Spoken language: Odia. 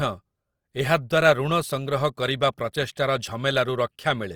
ଏହାଦ୍ଵାରା ଋଣ ସଂଗ୍ରହ କରିବା ପ୍ରଚେଷ୍ଟାର ଝମେଲାରୁ ରକ୍ଷା ମିଳେ ।